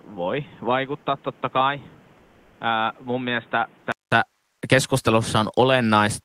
voi vaikuttaa totta kai. Ää, mun mielestä tässä keskustelussa on olennaista